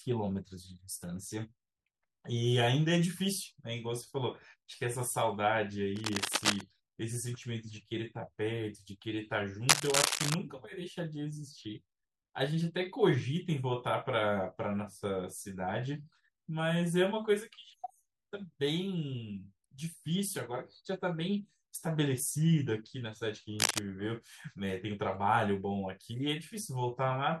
quilômetros de distância. E ainda é difícil, né? Igual você falou, acho que essa saudade aí, esse, esse sentimento de querer estar perto, de querer estar junto, eu acho que nunca vai deixar de existir. A gente até cogita em voltar para para nossa cidade, mas é uma coisa que tá bem difícil agora, que a gente já está bem estabelecido aqui na cidade que a gente viveu, né? Tem um trabalho bom aqui, e é difícil voltar lá